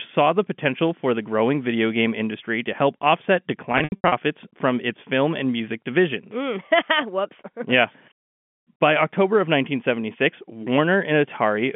saw the potential for the growing video game industry to help offset declining profits from its film and music divisions. Mm. Whoops. yeah. By October of 1976, Warner and Atari